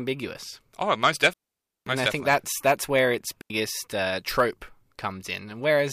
ambiguous. Oh, most definitely. Most and I definitely. think that's that's where its biggest uh, trope comes in. And whereas